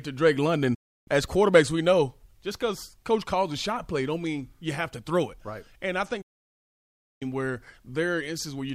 to Drake London. As quarterbacks, we know just because coach calls a shot play don't mean you have to throw it. Right. And I think where there are instances where you're